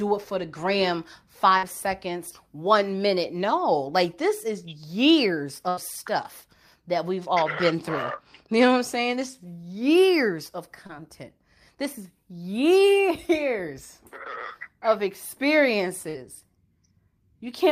it for the gram five seconds, one minute. No, like this is years of stuff that we've all been through. You know what I'm saying? This is years of content. This is years of experiences. You can't